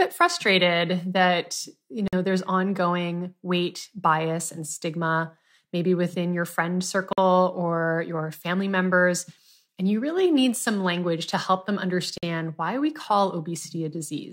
bit frustrated that, you know, there's ongoing weight bias and stigma maybe within your friend circle or your family members, and you really need some language to help them understand why we call obesity a disease.